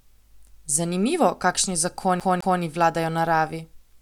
Zanimivo, kakšni zakoni vladajo naravi!